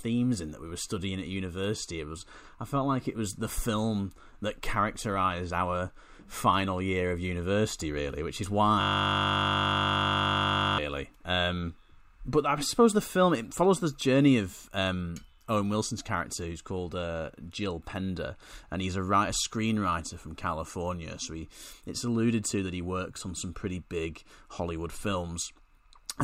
themes in that we were studying at university it was i felt like it was the film that characterized our final year of university really which is why really um, but i suppose the film it follows the journey of um, Owen Wilson's character, who's called uh, Gil Pender, and he's a, writer, screenwriter from California. So he, it's alluded to that he works on some pretty big Hollywood films. And